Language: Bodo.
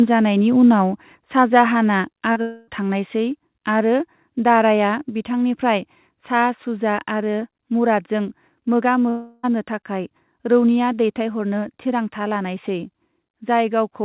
जानायनि उनाव, शाहजाहानआ आग्रायाव थांनायसै आरो दाराया बिथांनिफ्राय शाह शुजा आरो मुरादजों मोगा जानो थाखाय रौनिया दैथायहरनो थिरांथा लानायसै, जाय गावखौ